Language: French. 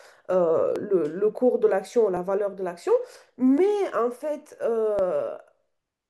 euh, le, le cours de l'action, la valeur de l'action, mais en fait, euh,